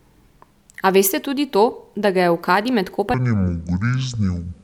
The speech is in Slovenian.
A veste tudi to, da ga je v kadi med kopanjem ugriznil?